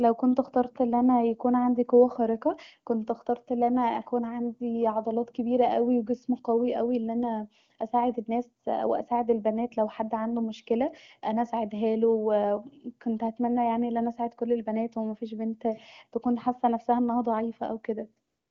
لو كنت اخترت أن انا يكون عندي قوه خارقه كنت أخترت أن انا يكون عندي عضلات كبيره اوي ويكون جسمي قوي اوي أن انا اساعد الناس أو اساعد البنات لو حد عنده مشكله انا اساعدهاله وكنت هتمني يعني أن انا اساعد كل البنات ومفيش بنت تكون حاسه نفسها انها ضعيفه أو كدا